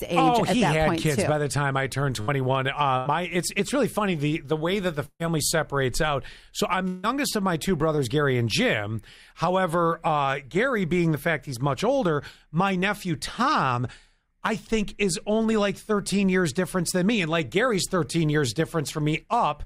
age. Oh, at he that had point kids too. by the time I turned twenty one. Uh, my it's it's really funny the the way that the family separates out. So I'm youngest of my two brothers, Gary and Jim. However, uh, Gary being the fact he's much older, my nephew Tom I think is only like 13 years difference than me. And like Gary's 13 years difference from me up.